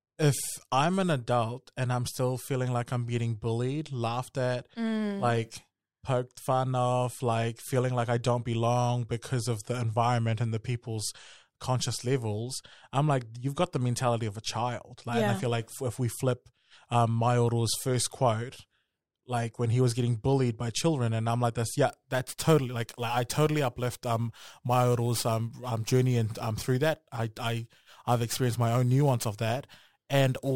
if I'm an adult and I'm still feeling like I'm getting bullied, laughed at, mm. like poked fun of, like feeling like I don't belong because of the environment and the people's conscious levels, I'm like, you've got the mentality of a child. Like, yeah. I feel like if we flip um, first quote, like when he was getting bullied by children and I'm like that's yeah that's totally like, like I totally uplift um Mayoro's um, um journey and um through that I I I've experienced my own nuance of that and